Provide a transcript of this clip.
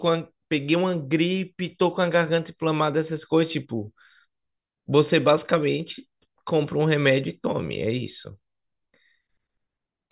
com a- peguei uma gripe, tô com a garganta inflamada, essas coisas, tipo, você basicamente compra um remédio e tome, é isso.